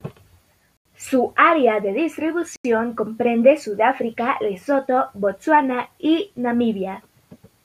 Su área de distribución comprende Sudáfrica, Lesoto, Botsuana y Namibia.